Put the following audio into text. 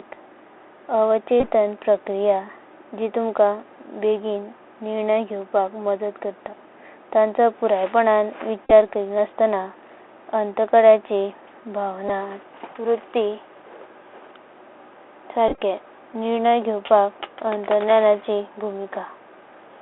एका अवचेतना प्रक्रिया जी तुमका बेगिना निर्णय घेतपाक मजता करत। तांचो पुरायपणना विचार करी नसतान। अंतकड्यांची भावना वा वृत्ति सारके। निर्णय घेतपाक आंतरज्ञानाची भूमिका।